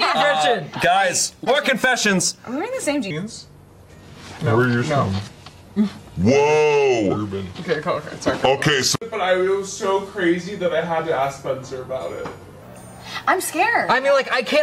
impression. Uh, guys, more confessions. Are we wearing the same jeans? No. Where are yours no. from? Whoa. Urban. Okay, okay, sorry. Okay, so but I it was so crazy that I had to ask Spencer about it. I'm scared. I mean, like I can't